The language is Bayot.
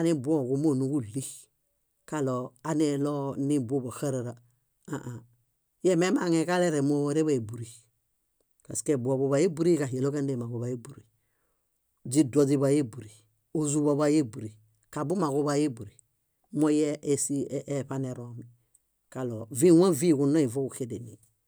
ġumooġo níġuɭi ġaɭoo aneɭoo nibuḃõ xárara, ã ãa. Ememaŋe ġalereŋ moereḃay éburuy. Paske buõ buḃayu éburuy, kahielo gándeema ġuḃayu éburuy, źiduo źiḃayu éburuy, ózuḃo oḃayu éburuy, kabuma kuḃayu éburuy, móo íi si eṗaneroomi kaɭo víi waŋ víi kunoi vóġuxedene: